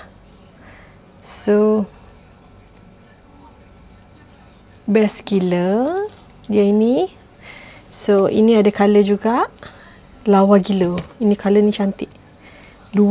So best gila dia ini. So ini ada colour juga. Lawa gila. Ini colour ni cantik.